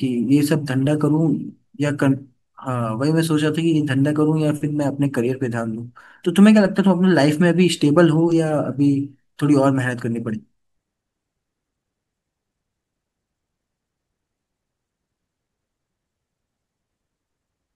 कि ये सब धंधा करूं या कर हाँ वही मैं सोच रहा था कि ये धंधा करूं या फिर मैं अपने करियर पे ध्यान दूं तो तुम्हें क्या लगता है तुम अपनी लाइफ में अभी स्टेबल हो या अभी थोड़ी और मेहनत करनी पड़ी